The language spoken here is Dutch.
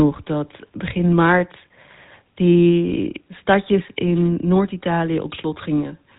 nog dat begin maart die stadjes in Noord-Italië op slot gingen.